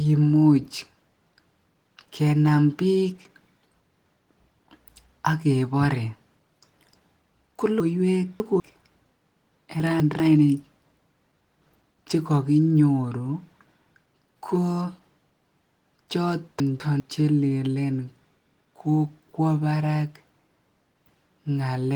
kokimuch kenam biik ak kebore ak ko lokoiwek en raini chekokinyoru ko choton chelelen kokwo barak